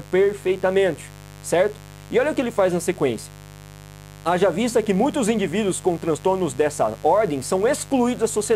perfeitamente, certo? E olha o que ele faz na sequência. Haja vista que muitos indivíduos com transtornos dessa ordem são excluídos da